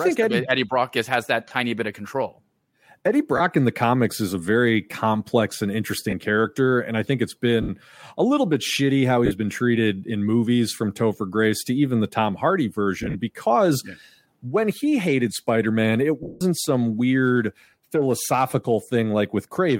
think Eddie, it, Eddie Brock is, has that tiny bit of control. Eddie Brock in the comics is a very complex and interesting character, and I think it's been a little bit shitty how he's been treated in movies from Topher Grace to even the Tom Hardy version because yeah. when he hated Spider Man, it wasn't some weird philosophical thing like with Kraven.